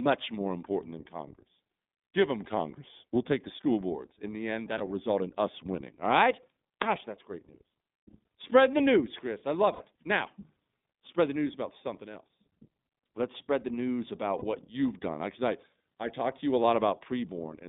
much more important than Congress. Give them Congress. We'll take the school boards. In the end, that'll result in us winning. All right? Gosh, that's great news. Spread the news, Chris. I love it. Now, spread the news about something else. Let's spread the news about what you've done. Because I, I, I talk to you a lot about preborn and